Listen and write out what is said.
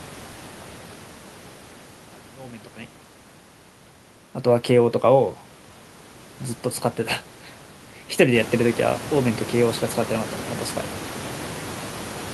スタン系がある木とか、あの、オーメンとかね。あとは KO とかをずっと使ってた。一人でやってる時は、オーメンと KO しか使ってなかったの。あとスカイ。